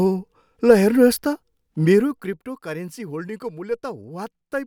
ल हेर्नुहोस् त! मेरो क्रिप्टोकरेन्सी होल्डिङको मूल्य त ह्वात्तै